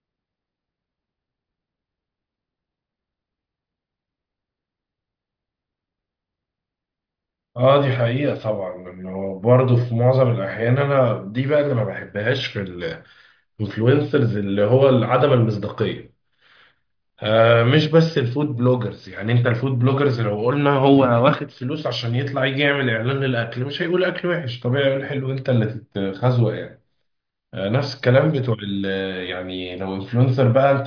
اه دي حقيقة طبعا انه برضه في معظم الاحيان انا دي بقى اللي ما بحبهاش في الانفلونسرز اللي هو عدم المصداقية آه مش بس الفود بلوجرز يعني انت الفود بلوجرز لو قلنا هو واخد فلوس عشان يطلع يجي يعمل اعلان للاكل مش هيقول اكل وحش طبيعي يقول حلو انت اللي تتخزوق يعني آه نفس الكلام بتوع ال- يعني لو انفلونسر بقى انت